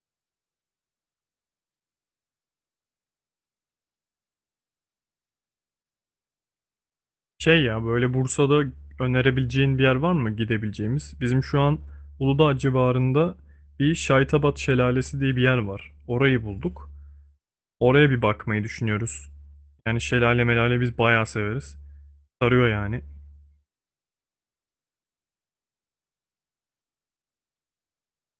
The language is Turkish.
Şey ya böyle Bursa'da önerebileceğin bir yer var mı gidebileceğimiz? Bizim şu an Uludağ civarında bir Şaytabat Şelalesi diye bir yer var. Orayı bulduk. Oraya bir bakmayı düşünüyoruz. Yani şelale melale biz bayağı severiz. Sarıyor yani.